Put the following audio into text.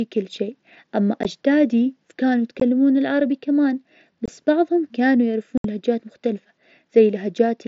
كل شيء, أما أجدادي كانوا يتكلمون العربي كمان, بس بعضهم كانوا يعرفون لهجات مختلفة, زي اللهجات